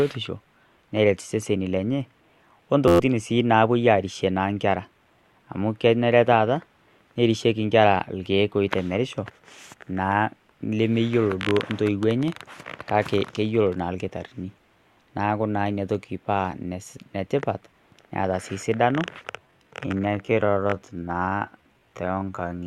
biotisho neret iseseni lenye ontokitin naapuo aarishie naa inkera amu kenare taa nerishieki inkera irkiek ootemerisho naa lemeyiolo duo intoiwuo enye kake keyiolo naa irkitarini enatoki paa enetipat neeta sii sidano nena kirorot eatua